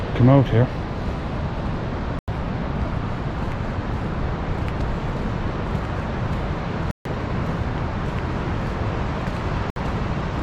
come out here.